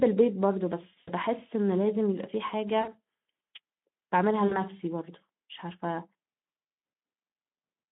البيت برضو بس بحس ان لازم يبقى في حاجة بعملها لنفسي برضو مش عارفة